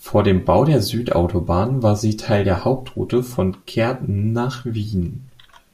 Vor dem Bau der Südautobahn war sie Teil der Hauptroute von Kärnten nach Wien.